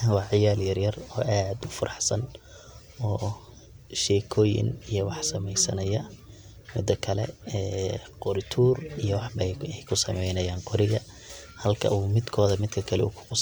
waa ciyal yeryer oo aad u furahsan oo sheekoyin iyo wax sameysanaya. Midakale, ee qori tuur iyo wax bay kusameynayaan qoriga, halka uu midkoodi midki kale ku